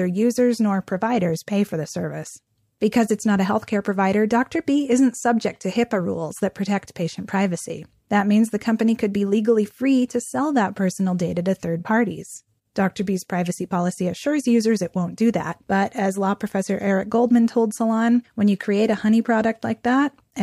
users nor providers pay for the service. Because it's not a healthcare provider, Dr. B isn't subject to HIPAA rules that protect patient privacy. That means the company could be legally free to sell that personal data to third parties. Dr. B's privacy policy assures users it won't do that. But as law professor Eric Goldman told Salon, when you create a honeypot like that,